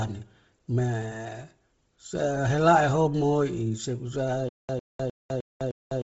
me se hela ehomoi sepusahai honu